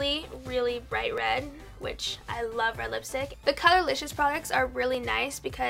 really bright red, which I love red lipstick. The Colorlicious products are really nice because